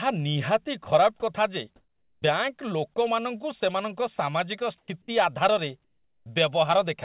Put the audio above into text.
ଏହା ନିହାତି ଖରାପ କଥା ଯେ ବ୍ୟାଙ୍କ୍ ଲୋକମାନଙ୍କୁ ସେମାନଙ୍କ ସାମାଜିକ ସ୍ଥିତି ଆଧାରରେ ବ୍ୟବହାର